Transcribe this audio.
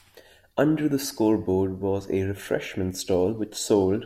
Under the scoreboard was a refreshment stall which sold,